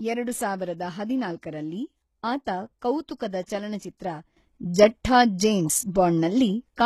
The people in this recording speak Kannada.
ಎರಡು ಸಾವಿರದ ಹದಿನಾಲ್ಕರಲ್ಲಿ, ಆತ ಕೌತುಕದ ಚಲನಚಿತ್ರ ಜಠ್ಟ ಜೇಮ್ಸ್ ಬಾಂಡ್‌ನಲ್ಲಿ